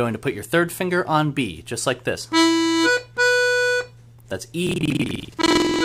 going to put your third finger on B, just like this. That's EBB.